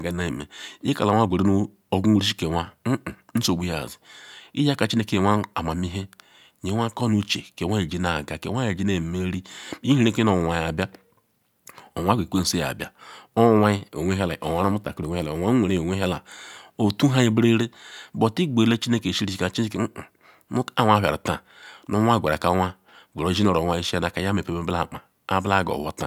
agame eme, ikanam anwa qwuru oqwu risi ke anwa nsogbu yazi iyaka chineke ye anwa amamemhe yeanwa akonuche ke anwa yeanwa akonuche ke anwa yejinaka ke anwa nemezi nu ihe nu kini owunwa yabia. Onwunwa ke ekwesu yabia onwa owehiale onwa onutakiri owehiala onwa nweren owehiele otuhayi berere but eqwuri chineke iyisirisi chineke nu kpa anwayi ihuhia ru taa nu anwa qweruru aka anwa nu ezi nu-oro anwa nu yemebenu bena akpa nu kpo anwa ka ohuho taa